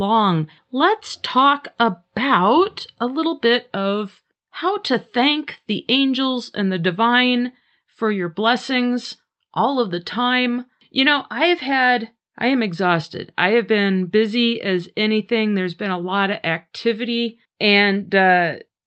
along. Let's talk about a little bit of how to thank the angels and the divine for your blessings all of the time. You know, I have had, I am exhausted. I have been busy as anything. There's been a lot of activity. And uh,